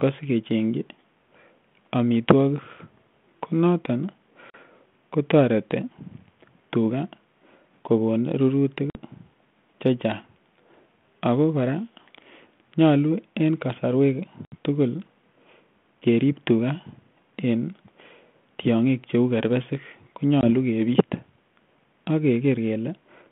koot asikechengchi omitwokik ko noton kotoreti tuga kokon rurutik che chang ako kora nyolu eng kosorwek tugul kerip tuga en tiong'ik cheu kerpesik konyolu kepit akeker kele